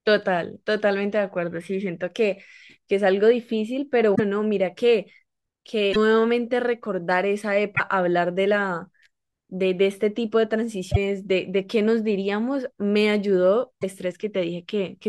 Total, totalmente de acuerdo. Sí, siento que, que es algo difícil, pero no, mira que, que nuevamente recordar esa época, hablar de la, de, de este tipo de transiciones, de, de qué nos diríamos, me ayudó estrés que te dije que, que